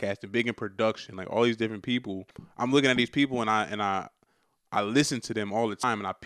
podcasting big in production like all these different people I'm looking at these people and I and I I listen to them all the time and I